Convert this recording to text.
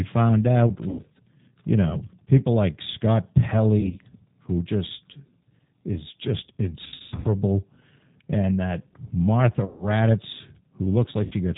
found out with, you know, people like Scott Pelley, who just is just insufferable, and that Martha Raddatz, who looks like she got